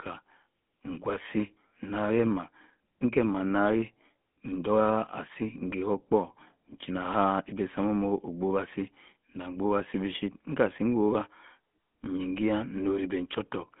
nwa-asi nragh ema ima ntongh asi nchina se igbi simo obugha asi nna ngbowa asi michip. nna asi mgbowa inyin ke iyan ke iyan nrori egbi nchi ottok.